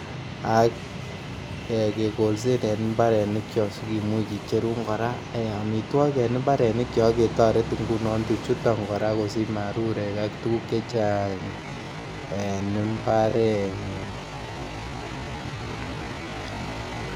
ak kegolseen en imbareniik kyook sigimuuch kicheruun kicheruun koraa omitwogiik en ibareniik kyook ak kimuch ketoreet tuchuton ngunon kosich marurek ak tuguuk chechang' en imbareet nyoon